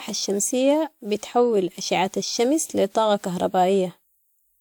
الشمسية بتحول اشعة الشمس لي طاقة كهربائية.